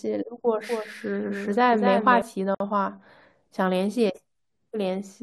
系，如果是实在没话题的话，想联系也行不联